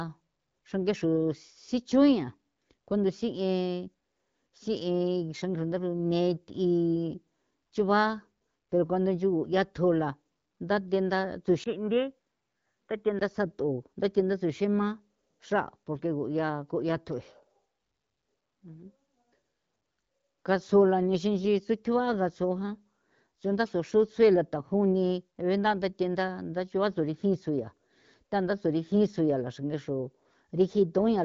xrange xru sichuian cuando s'e si'e xraruntha runee th'i chuba pero cuando yu yathju la ntha tenga thuxin thi thathenda sath'o ndue xuema xra porque guya ko yato kasola nexin nchi tsuthua ngaso jan chunda susu xre suela thajun ni bentha nthathenda tha tsua surijin suya thanda surijisuya la xrange xru rijin thuya